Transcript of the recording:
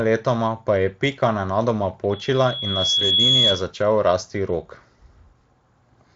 letoma pa je pika nenadoma počila in na sredini je začel rasti rog.